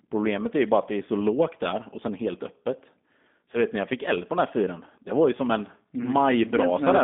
Problemet är ju bara att det är så lågt där och sen helt öppet. Så vet ni, jag fick eld på den här fyren. Det var ju som en mm. majbrasa där